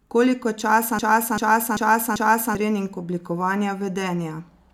Koliko časa trening oblikovanja vedenja?